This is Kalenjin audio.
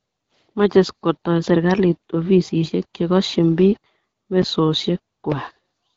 mache kotoy seikalit ofisishek che kashini piik mesoshok kwai